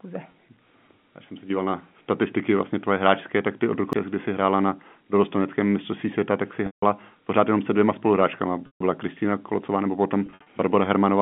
Až jsem se díval na statistiky vlastně tvoje hráčské, tak ty od roku kdy si hrála na dorostoneckém mistrovství světa, tak si hrála pořád jenom se dvěma spoluhráčkama. By byla Kristýna Kolocová nebo potom Barbara Hermanová.